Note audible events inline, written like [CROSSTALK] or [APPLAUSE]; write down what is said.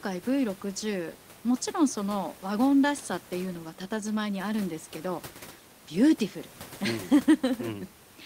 回 V60 もちろんそのワゴンらしさっていうのは佇まいにあるんですけどビューティフル、うんうん [LAUGHS]